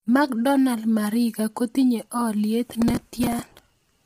Macdonald Mariga kotinye olyet netian